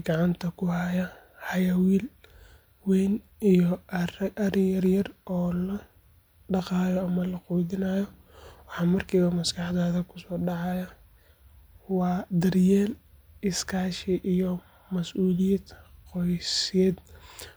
gacanta ku wada haya weel wayn iyo ariya yar yar oo la dhaqayo ama la quudinayo, waxa markiiba maskaxdaada ku soo dhacaya waa daryeel, is-kaashi iyo mas’uuliyad qoysyeed.